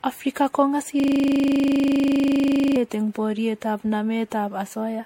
afika kong'asis emet eng' poriet ab namet ab asoya